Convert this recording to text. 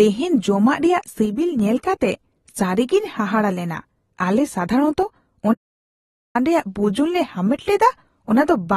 ᱛᱤᱦᱤᱧ ᱡᱚᱢᱟᱜ ᱨᱮᱭᱟᱜ ᱥᱤᱵᱤᱞ ᱧᱮᱞ ᱠᱟᱛᱮ ᱥᱟᱹᱨᱤᱜᱤᱧ ᱦᱟᱦᱟᱲᱟᱜ ᱞᱮᱱᱟ ᱾ᱟᱞᱮ ᱥᱟᱫᱷᱟᱨᱚᱱᱚᱛᱚ ᱢᱟᱹᱱ ᱨᱮᱭᱟᱜ ᱵᱩᱡᱩᱱ ᱞᱮ ᱦᱟᱢᱮᱴ ᱞᱮᱫᱟ ᱚᱱᱟᱫᱚ